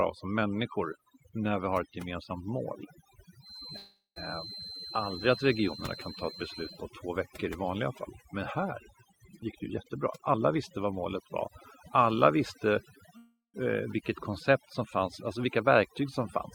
av som människor när vi har ett gemensamt mål. Eh, aldrig att regionerna kan ta ett beslut på två veckor i vanliga fall, men här gick det ju jättebra. Alla visste vad målet var. Alla visste eh, vilket koncept som fanns, alltså vilka verktyg som fanns.